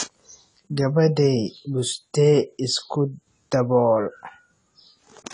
Gabadhay, buste isku dabool.